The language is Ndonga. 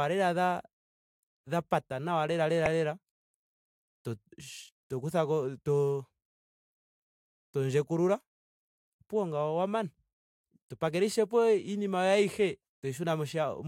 lela dha- dha pata nawa lela lela lela. To shi- to kuthako. to- to ndjekulula. opuwo ngawo owa mana. To pakelepo iinima yoye ayihe toyi shuna mosha toyi shuna